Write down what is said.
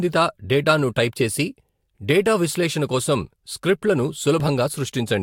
డేటాను టైప్ చేసి, డేటా విశ్లేషణ కోసం స్క్రిప్ట్లను సులభంగా సృష్టించండి.